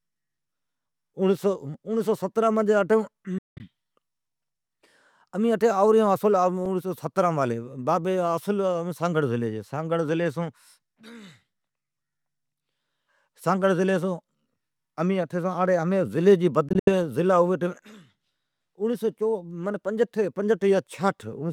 ستریم اٹھی آلا۔ امین اصل خد ساگھڑ ضلعی جی ھون۔ اوڑیھ سو ستریم اٹھی آلی۔ ضلعی جی بدلی ھوئ، اوڑیھ سو پنجیٹھ یا اوڑیھ